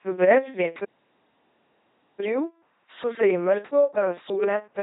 V brezvetrju so se ji mrtvo razsule